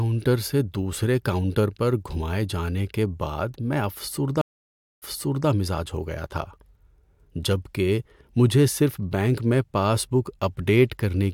counter سے دوسرے counter پر گھمائے جانے کے بعد میں افسردہ مزاج ہو گیا تھا جبکہ مجھے صرف بینک میں پاس بک اپ ڈیٹ کرنے